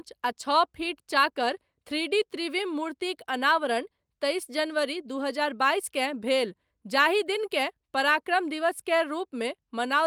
आ छओ फीट चाकर, थ्री डी त्रिविम मूर्तिक अनावरण, तैस जनवरी दू हजार बाइस केँ भेल, जाहि दिनकेँ पराक्रम दिवस केर रूपमे मनाओल